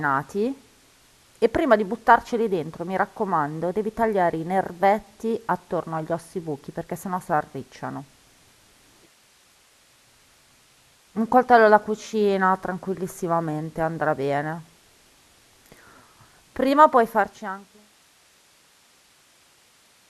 infarinati e prima di buttarceli dentro, mi raccomando, devi tagliare i nervetti attorno agli ossi buchi perché sennò si arricciano. Un coltello alla cucina tranquillissimamente andrà bene. Prima puoi farci anche un giro di, di cipolle dorate,